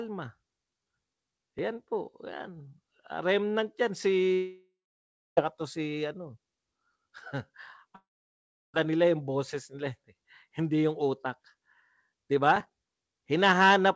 Yan po, yan. Ah, remnant yan si tsaka to si ano. nila yung boses nila, eh. hindi yung utak. 'Di ba? Hinahanap